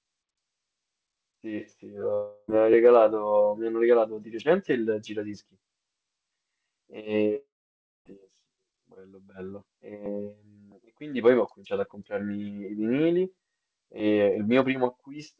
Sì, sì, ho- mi ha regalato- mi hanno regalato di recente il giradischi. E sì, bello, bello. Ehm, E, quindi poi ho cominciato a comprarmi i vinili e il mio primo